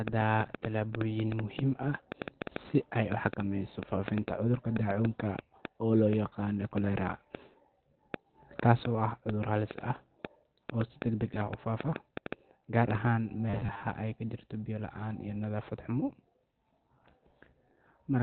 qaadaa tallaabooyin muhiim ah si ay u xakameyso faafitaanka cudurka daacuunka oo loo yaqaan cholera, kaas oo ah cudur halis ah oo si degdeg ah u faafa, gaar ahaan meelaha ay ka jirto biyo la’aan iyo nadaafad xumo.